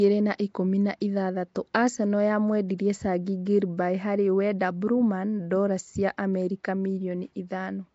igĩrĩ na ikũmi na-ithathatũ Aseno yamwendirie Changi Gilby harĩ Wenda Blueman ndora cia Amerika mirioni ithano.